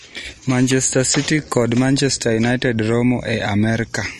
Manchester City kod Manchester United romo e Amerka